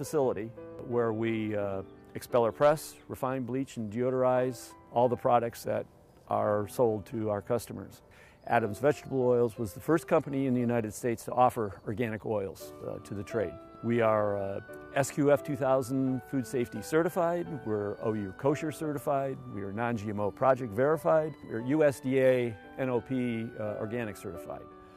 facility where we uh, expeller press, refine, bleach, and deodorize all the products that are sold to our customers. Adams Vegetable Oils was the first company in the United States to offer organic oils uh, to the trade. We are uh, SQF 2000 food safety certified, we're OU kosher certified, we are non-GMO project verified, we're USDA NOP uh, organic certified.